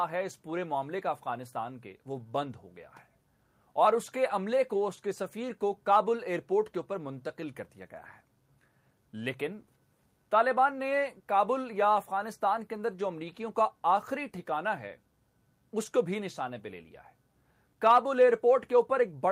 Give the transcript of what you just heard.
है इस पूरे मामले का अफगानिस्तान के वो बंद हो गया है और उसके अमले को उसके सफ़ीर को काबुल एयरपोर्ट के ऊपर मुंतकिल कर दिया गया है लेकिन तालिबान ने काबुल या अफगानिस्तान के अंदर जो अमरीकियों का आखिरी ठिकाना है उसको भी निशाने पर ले लिया है काबुल एयरपोर्ट के ऊपर एक बड़ा